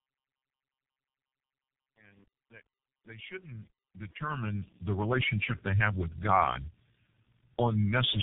with God, and that they shouldn't determine the relationship they have with God on